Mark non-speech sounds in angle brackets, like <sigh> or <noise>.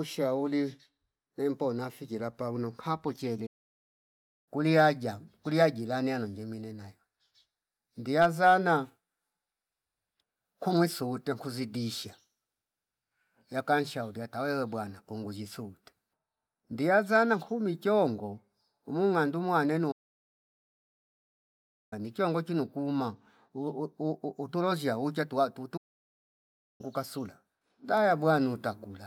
Ushauri empa unafiki rampa uno kapo cherera kuliyaja kuli ya jilani yano ngimi nenayo <noise> ndiyazana kumwi sute nkuzidisha yakanshauri yaka wewe bwana punguzi sute ndiyazana kumi chongo umungandu ndumwa neno bwane nikiwa ngochi nukuma uu- uu- uutulo ziya ucha tuwa tu- nukuka sula kaya bwanuta kula